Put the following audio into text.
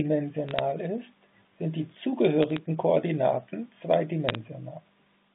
eindimensional ist, sind die zugehörigen Koordinaten zweidimensional.